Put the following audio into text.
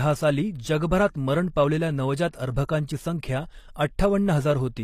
दहा साली जगभरात मरण पावलेल्या नवजात अर्भकांची संख्या अठ्ठावन्न हजार होती.